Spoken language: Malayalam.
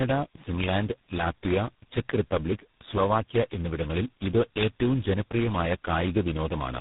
ഫിൻലാൻഡ്, ലാത്വിയ, ചെക്ക് റിപ്പബ്ലിക്, സ്ലൊവാക്യ എന്നിവിടങ്ങളിൽ ഇത് ഏറ്റവും ജനപ്രിയമായ കായിക വിനോദമാണ്.